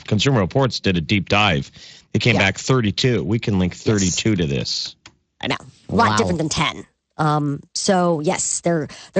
consumer reports did a deep dive they came yeah. back 32 we can link 32 yes. to this i know a lot wow. different than 10 um, so yes they're they're